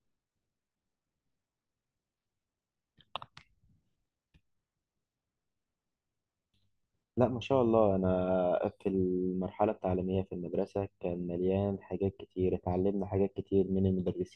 لا ما شاء الله انا في المرحله التعليميه في المدرسه كان مليان حاجات كتير اتعلمنا حاجات كتير من المدرسين